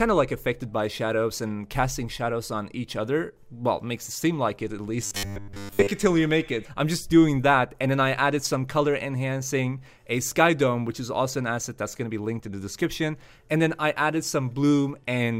kind of like affected by shadows and casting shadows on each other. Well, makes it seem like it at least. Fake it till you make it. I'm just doing that. And then I added some color enhancing a Sky Dome, which is also an asset that's going to be linked in the description. And then I added some bloom and